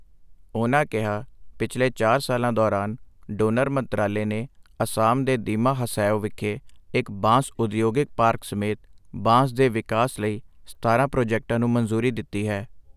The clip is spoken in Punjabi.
ਉਨ੍ਹਾਂ ਕਿਹਾ, ਪਿਛਲੇ ਚਾਰ ਸਾਲਾਂ ਦੌਰਾਨ, ਡੋਨਰ ਮੰਤਰਾਲੇ ਨੇ ਅਸਾਮ ਦੇ ਦੀਮਾ ਹਸੈਓ ਵਿਖੇ ਇੱਕ ਬਾਂਸ ਉਦਯੋਗਿਕ ਪਾਰਕ ਸਮੇਤ, ਬਾਂਸ ਦੇ ਵਿਕਾਸ ਲਈ ਸਤਾਰਾਂ ਪ੍ਰਾਜੈਕਟਾਂ ਨੂੰ ਮਨਜ਼ੂਰੀ ਦਿੱਤੀ ਹੈ।